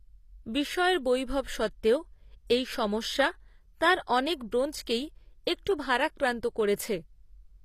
বিষয়ের বৈভব সত্ত্বেও এই সমস্যা তাঁর অনেক ব্রোঞ্জকেই একটু ভারাক্রান্ত করেছে